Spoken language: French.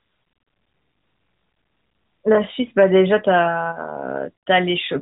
La Suisse, bah déjà, t'as, t'as les